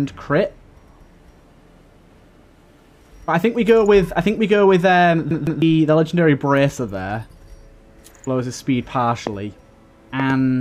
crit. But I think we go with I think we go with um, the the legendary bracer there. Lowers his speed partially. And